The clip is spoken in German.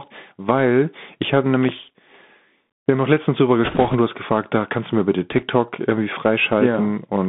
weil ich habe nämlich, wir haben auch letztens drüber gesprochen, du hast gefragt, da kannst du mir bitte TikTok irgendwie freischalten ja.